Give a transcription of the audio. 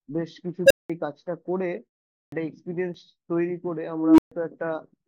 বেশ কিছুদিন এই কাজটা করে একটা এক্সপিরিয়েন্স তৈরি করে হয়তো একটা